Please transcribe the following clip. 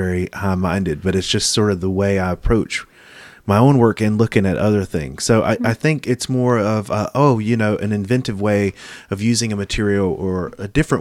very high minded, but it's just sort of the way I approach my own work and looking at other things. So I, I mm-hmm. think it's more of, oh, you know, an inventive way of using a material or a different